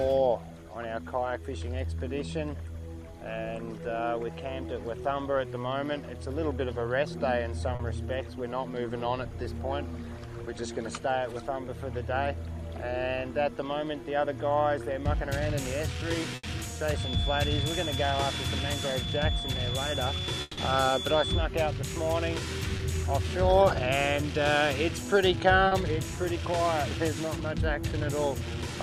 expedition and uh, we're camped at Wathumba at the moment. It's a little bit of a rest day in some respects. We're not moving on at this point. We're just going to stay at Wathumba for the day. And at the moment, the other guys, they're mucking around in the estuary, chasing flatties. We're going to go after some mangrove jacks in there later. Uh, but I snuck out this morning offshore and uh, it's pretty calm, it's pretty quiet. There's not much action at all.